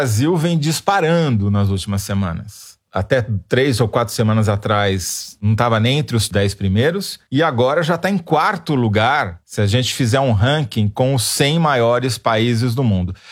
Brasil vem disparando nas últimas semanas até três ou quatro semanas atrás não estava nem entre os dez primeiros e agora já está em quarto lugar se a gente fizer um ranking com os 100 maiores países do mundo.